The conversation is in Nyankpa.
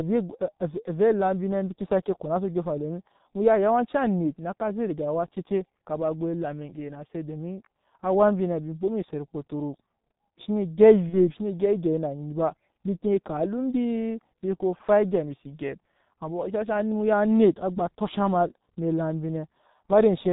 avɛ elam mbi nɛ mbi sake konase odyɔŋ afaŋ domin mu ya yawanci anet naka zek dage awa acece ka ba goi elam edei na set domin awa mbi nɛ embi bwoma eset okpotoro embi xsenee gyɛp evwei embi xsene gyɛp egyɛi na anyi ba embi ke kap alum mbi mbi ko fai egya embi se gyɛp eŋke mu y anet á gba á tosha eme elam mbi nɛ emada enshɛ